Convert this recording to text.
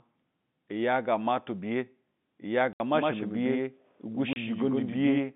yaga umatu biye yaga masha mi biye, ugwushiji gondu biye